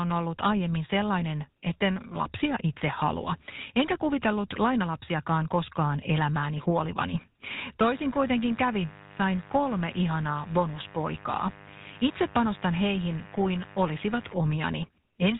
on ollut aiemmin sellainen, etten lapsia itse halua. Enkä kuvitellut lainalapsiakaan koskaan elämääni huolivani. Toisin kuitenkin kävi, sain kolme ihanaa bonuspoikaa. Itse panostan heihin kuin olisivat omiani.